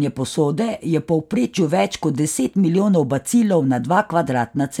posode je v povprečju več kot deset milijonov bacilov na dva kvadratna